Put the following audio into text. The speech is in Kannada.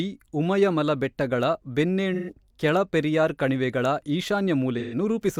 ಪಾರ್ವತಿಮುಡಿ-ಉಮಯಮಲ ಬೆಟ್ಟಗಳ ಬೆನ್ನೇಣು ಕೆಳ ಪೆರಿಯಾರ್ ಕಣಿವೆಗಳ ಈಶಾನ್ಯ ಮೂಲೆಯನ್ನು ರೂಪಿಸುತ್ತದೆ.